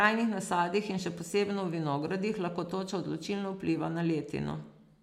trajnih nasadih in še posebno v vinogradih lahko toča odločilno vpliva na letino.